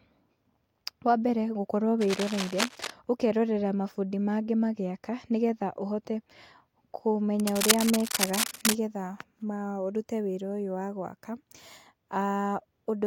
wambere gũkorwo wĩroreire , ũkerorera mabundi mangĩ magĩaka nĩgetha ũhote kũmenya ũrĩa mekaga nĩgetha ũrute wĩra ũyũ wa gwaka , ũndũ